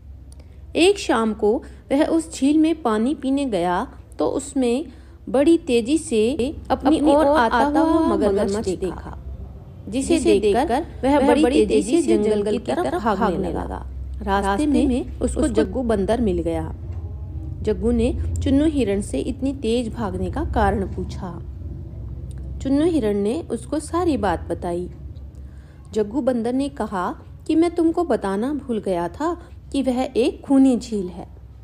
एक शाम को वह उस झील में पानी पीने गया तो उसमें बड़ी तेजी से अपनी ओर आता हुआ मगरमच्छ देखा जिसे देखकर वह बड़ी तेजी से जंगल की तरफ भागने लगा रास्ते में उसको जग्गू बंदर मिल गया जग्गू ने चुन्नू हिरण से इतनी तेज भागने का कारण पूछा चुन्नू हिरण ने उसको सारी बात बताई जग्गू बंदर ने कहा कि मैं तुमको बताना भूल गया था कि वह एक खूनी झील है